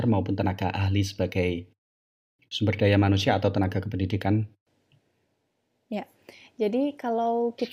maupun tenaga ahli sebagai sumber daya manusia atau tenaga kependidikan? Ya, jadi kalau